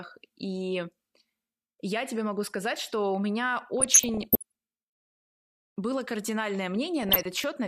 И я тебе могу сказать, что у меня очень было кардинальное мнение на этот счет,